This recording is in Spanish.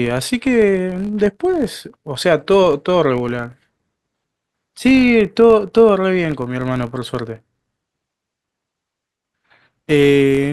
así que mm, después, o sea, todo, todo regular. Sí, todo, todo re bien con mi hermano, por suerte. Eh,